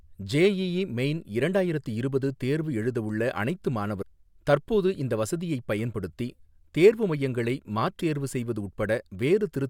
JEE main இரண்டாயிரத்து இருபது தேர்வு எழுதவுள்ள அனைத்து மாணவர்களும் தற்போது இந்த வசதியைப் பயன்படுத்தி தேர்வு மையங்களை மாற்றுத் தேர்வு செய்வது உட்பட வேறு